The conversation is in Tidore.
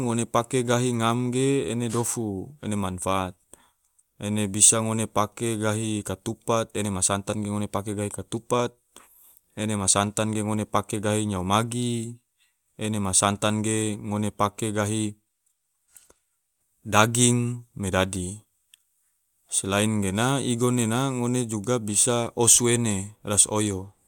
ngone pake gahi ngam ge ene dofu ene manfaat, ene bisa ngone pake gahi katupa ena ma santan ge ngone pake gahi nyao magi, ene ma santan ge daging me dadi, selain gena igo gena ngone bisa osu ene rasi oyo